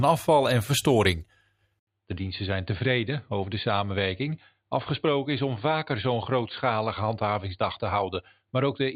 afval en verstoring. De diensten zijn tevreden over de samenwerking. Afgesproken is om vaker zo'n grootschalige handhavingsdag te houden, maar ook de